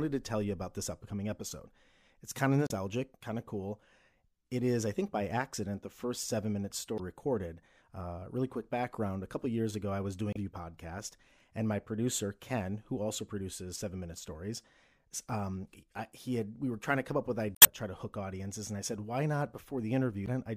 to tell you about this upcoming episode. It's kind of nostalgic, kind of cool. It is, I think by accident, the first seven minute story recorded. Uh, really quick background a couple years ago, I was doing podcast, and my producer, Ken, who also produces seven minute stories, um, he had we were trying to come up with try to hook audiences and i said why not before the interviews don't i